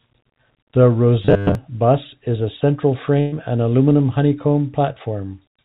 The "Rosetta" bus is a central frame and aluminium honeycomb platform.